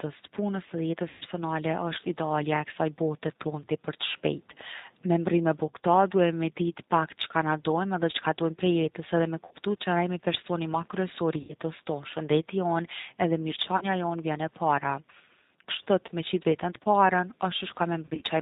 jetës t’punës dhe jetës personale osht idealja e ksaj bote tonë tepër t’shpejtë. Me mrri me bo kta duhemi me dit’ pak çka na dojm’ edhe çka dojm’ prej jetës edhe me kuptu që na jemi personi ma kryesorë jetës tonë. Shëndeti jonë edhe mirqanja jonë vjen e para, kshtut me e qit veten t’parën osht qysh ka me mrri qaj